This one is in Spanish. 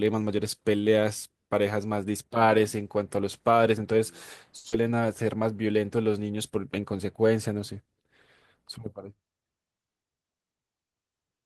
mayores peleas, parejas más dispares en cuanto a los padres, entonces suelen a- ser más violentos los niños por- en consecuencia, no sé. Eso me parece.